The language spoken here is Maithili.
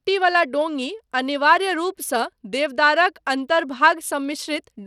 पट्टीवला डोङी, अनिवार्य रूपसँ, देवदारक अन्तर्भाग सम्मिश्रित,